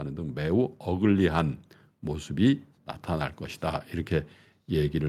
등 매우 어글리한 모습이 나타날 것이다. 이렇게 얘기를